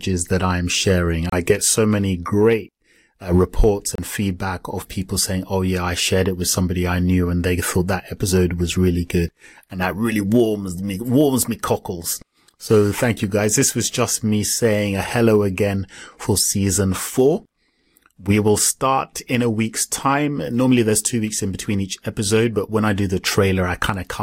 that I'm sharing. I get so many great uh, reports and feedback of people saying, Oh yeah, I shared it with somebody I knew and they thought that episode was really good. And that really warms me, warms me cockles. So thank you guys. This was just me saying a hello again for season four. We will start in a week's time. Normally there's two weeks in between each episode, but when I do the trailer, I kind of can't